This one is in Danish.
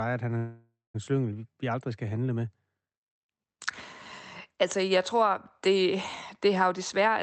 dig, at han er en slyngel, vi aldrig skal handle med? Altså, jeg tror, det, det har jo desværre,